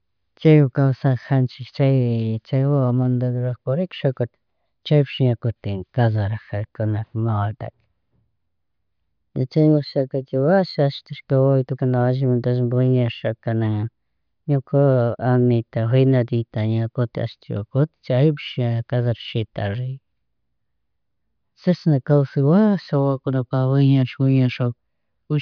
chaywan kawsajanchik chay chaymantadota ruradorkarka purikchushaka, chaypish, cutik ña callarjurkuna ima wata, ña chay wasa wawitukuhaka na alimanta allimanta wiñarishaka, ñukala Anita finadita ña kutin ashta, kutin chaypish ña cashrarash shitarin. Chashna kawsahak washa wawakuna wiñarish winarishaka